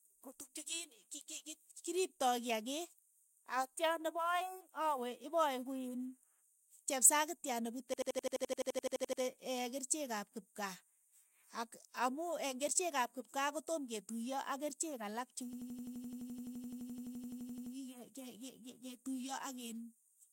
tukchu kii- ki- ki kiriptoi kiakiik, atya nepo aeng' awe ipo aeku iin chepsakitia ne pute kericheek ap kipkaa, ak amu eng' kericheek ap kipkaa kotoom ketuiyo ak keriichek alak chu kike ke- ke- ke tuiyo akin